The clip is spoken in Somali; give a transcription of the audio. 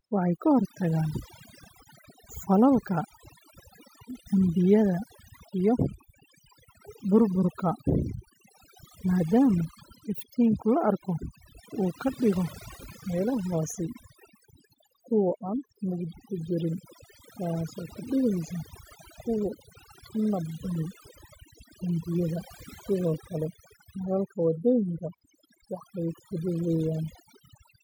waxay ka hortagaan falalka dambiyada iyo burburka maadaama iftiinka la arko uu ka dhigayo meelahaasi kuwo aan mugdi ku jirin, taasoo ka dhigaysa kuwo ka nabdoon dambiyada. Sidoo kale, nalalka waddooyinka waxay fududeeyaan